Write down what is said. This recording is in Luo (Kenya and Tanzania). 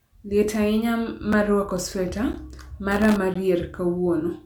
liet ahinya mar rwako sweta mara mar yier kawuono